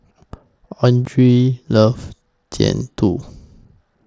Andrew loves Jian Dui